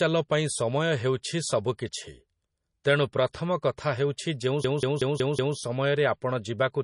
ପାଇଁ ସମୟ ହେଉଛି ସବୁକିଛି, ତେଣୁ ପ୍ରଥମ କଥା ହେଉଛି ଯେଉଁ ସମୟରେ ଆପଣ ଯିବାକୁ